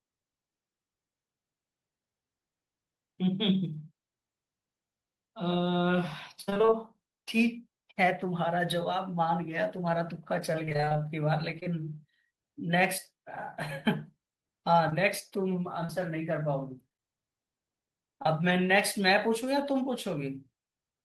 अह, चलो ठीक है तुम्हारा जवाब मान गया तुम्हारा तुक्का चल गया आपकी बार लेकिन नेक्स्ट हाँ नेक्स्ट तुम आंसर नहीं कर पाओगी अब मैं नेक्स्ट मैं पूछूं या तुम पूछोगी